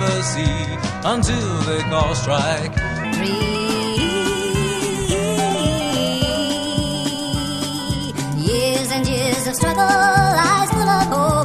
sea until they call strike three. Years and years of struggle, lies full of hope